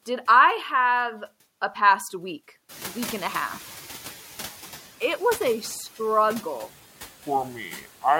did I have a past week, week and a half? It was a struggle for me.